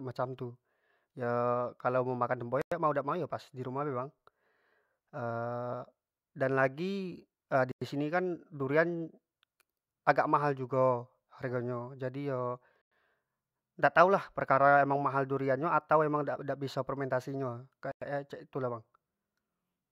macam tu, yo kalau nak makan tempoyak yo mau tak mau pas di rumah tu lah bang, dan lagi disini kan durian agak mahal jugo hargo nyo jadi yo dak tau lah perkara emang mahal durian nhyo apo dak biso fermentasi nyo kayak nyo cak itu lah bang,